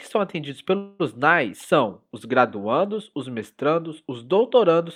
que são atendidos pelos NAI são os graduandos, os mestrandos, os doutorandos